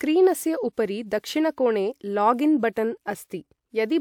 स्क्रीनस्य उपरि दक्षिणकोणे login button अस्ति, यदि